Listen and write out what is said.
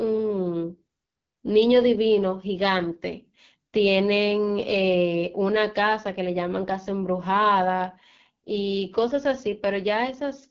un niño divino gigante. Tienen eh, una casa que le llaman casa embrujada y cosas así, pero ya esas